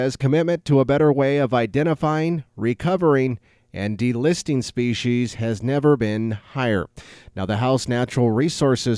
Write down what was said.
commitment to a better way of identifying, recovering, and delisting species has never been higher. Now, the House Natural Resources